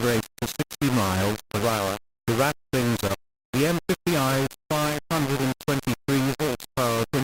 race to 60 miles per hour. To wrap things up, the M50i's 523 horsepower twin